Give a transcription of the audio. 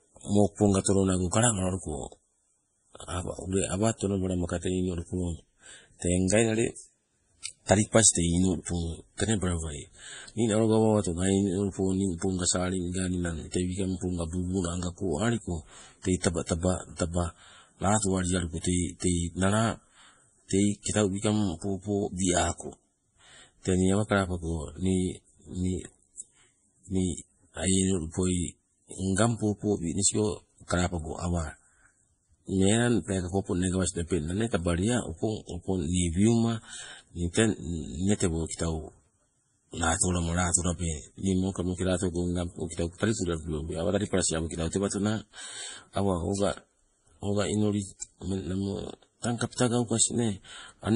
mopokonga otolonago kalamalawaluko apama ule awa tonobalamaka tei inulupo ka ingainale talipas tei inulupo tonobalabai. Ninawalo awa owatung ai inulupo ningponga salinga ninang tei wikangponga bubu nanga koaliko tei taba taba lato walialuko tei nala tei kitau wikang popo wi'ako, tee ni awa kalapango nii aie inulupoi ngang popo winisgo kalapago awa opong melang peekala okopo inne gawastopengna nee taba lea opong nii wiuma, teng inne tewo kitau lato alama lato alabe ni mokamoke latogo ngangpo kitau talipulialupe ule ni nai awa talipasie awo kitau tewatona. Awa oga inuli tang kapta gaukas nee,